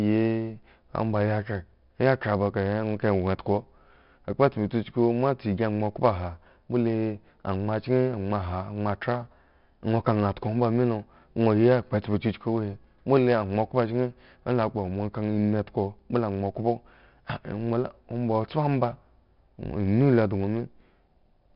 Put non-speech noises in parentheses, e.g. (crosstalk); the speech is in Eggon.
khren ayi khren ba kahe ŋwo ka enkhu enhgo akpatspo chuchuku wo he mbole angba chki a la kpo nga dwo ka inu dko mbole angba khpo (unintelligible) ŋwo kpha kso mba inu lu dhgo mi